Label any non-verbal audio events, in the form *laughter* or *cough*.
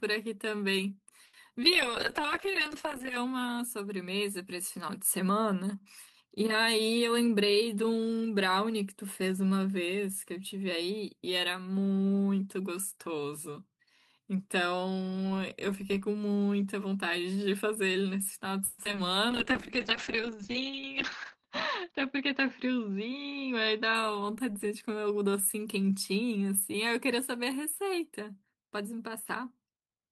por aqui também. Viu? Eu tava querendo fazer uma sobremesa pra esse final de semana. E aí eu lembrei de um brownie que tu fez uma vez que eu tive aí e era muito gostoso. Então, eu fiquei com muita vontade de fazer ele nesse final de semana, até porque tá friozinho, *laughs* até porque tá friozinho, aí dá vontadezinha de comer algum docinho quentinho, assim. Aí eu queria saber a receita. Pode me passar?